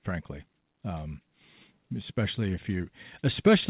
frankly. Um, especially if you, especially